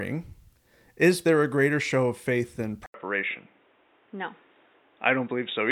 is there a greater show of faith than preparation? No. I don't believe so